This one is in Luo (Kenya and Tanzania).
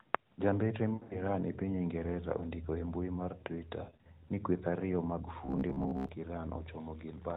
Jambetre mar Iran epiny Uingereza ondiko e mbui mar twitter ni kweth ariyo mag funde mowuok Iran ochomo Gibraltar.